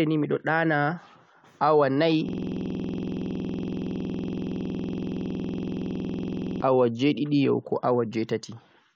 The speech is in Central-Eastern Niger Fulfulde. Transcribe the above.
nii miɗon ɗanaa awa nai yahugo awa joi